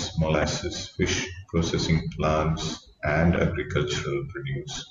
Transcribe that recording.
molasses, fish processing plants and agricultural produce